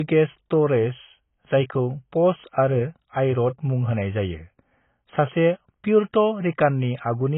Rodriguez Torres, जायखौ 'Pudge' आरो 'I Rod' मुं होनाय जायो, सासे प्यूर्टो रिकाननि आगुनि